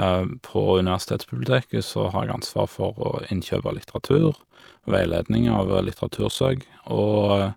På Universitetsbiblioteket så har jeg ansvar for å innkjøp av litteratur, veiledning av litteratursøk, og